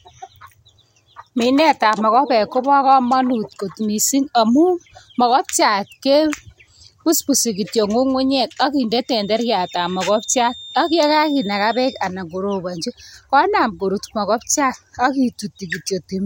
Minetab mokobek kobo komonut kot missing amun mokobchaat kebusbusii kityok ngungunyek akinde tenderiatab ,mokobchaat. Ak kinagaa bek anan ingorobonyi konaam korut mokopchat .Akitutyin kityok